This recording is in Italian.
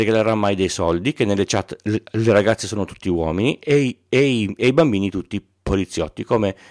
regalerà mai dei soldi, che nelle chat le, le ragazze sono tutti uomini e i, e, i, e i, bambini tutti poliziotti, come